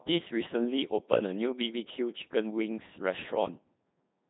Ottis recently opened a new B B Q Chicken Wings restaurant